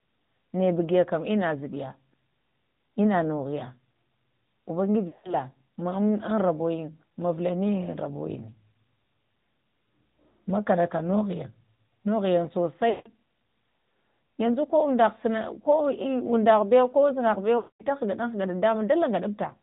ŋaya buguyə kəm kowo, ma noho nəya buguya kam innə zəɗaya, ənnə nuhoya, ubangəjə allah uŋm roboyəŋ mə vuɗulura yən robowayən, makkah nakam nohoyin sosai, yanzu koh uŋda ghəyən ko uŋdaghinbowo iro uzaŋha buwo yo vita hədəduŋ haga dadamuŋ də lagədufta